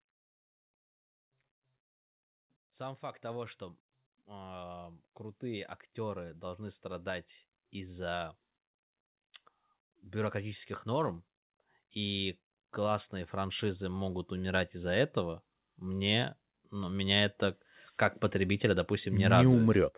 сам факт того, что э, крутые актеры должны страдать из-за бюрократических норм, и классные франшизы могут умирать из-за этого, мне, ну, меня это как потребителя, допустим, не, не радует. Не умрет.